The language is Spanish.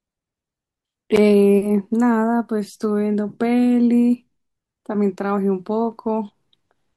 Eh, nada, pues estuve viendo peli, también trabajé un poco